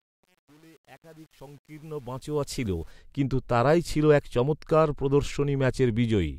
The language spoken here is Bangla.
ইউপির গোলে একাধিক সঙ্কীর্ণ বাঁচোয়া ছিল, কিন্তু তারাই ছিল এক চমৎকার প্রদর্শনী ম্যাচের বিজয়ী।